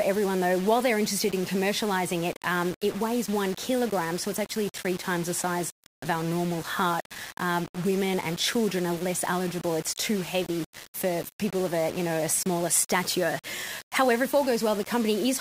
everyone, though. While they're interested in commercialising it, um, it weighs one kilogram, so it's actually three times the size of our normal heart um, women and children are less eligible. It's too heavy for people of a you know a smaller stature. However, if all goes well, the company is